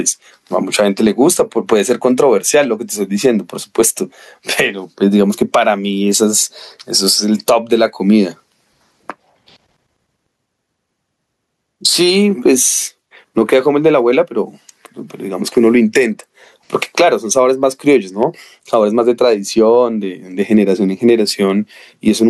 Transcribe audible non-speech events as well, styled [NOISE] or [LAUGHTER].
A mucha gente le gusta, pu- puede ser controversial lo que te estoy diciendo, por supuesto, [LAUGHS] pero pues digamos que para mí eso es, eso es el top de la comida. Sí, pues no queda como el de la abuela, pero, pero digamos que uno lo intenta. Porque claro, son sabores más criollos, ¿no? Sabores más de tradición, de, de generación en generación, y eso